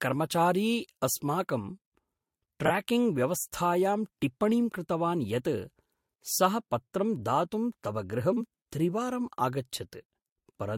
अस्माकं ट्र्याकिंग्व्यवस्थायां टिप्पणीं कृतवान् यत् सः पत्रं दातुं तव गृहं त्रिवारं आगच्छत्,